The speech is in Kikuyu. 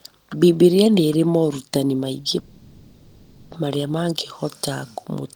Bibilia nĩĩrĩ moorutani maingĩ marĩa mangĩhota